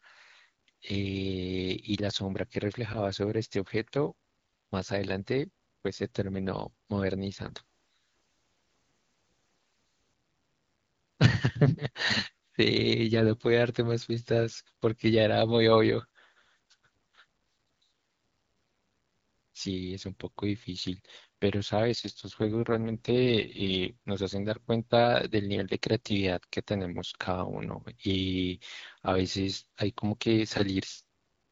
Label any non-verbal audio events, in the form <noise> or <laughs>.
eh, y la sombra que reflejaba sobre este objeto más adelante pues se terminó modernizando. <laughs> Sí, ya no pude darte más pistas porque ya era muy obvio. Sí, es un poco difícil, pero sabes, estos juegos realmente eh, nos hacen dar cuenta del nivel de creatividad que tenemos cada uno y a veces hay como que salir